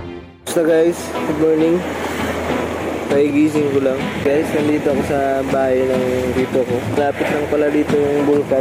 Basta so, guys, good morning. Pagigising ko lang. Guys, nandito ako sa bahay ng dito ko. Lapit lang pala dito yung vulkan.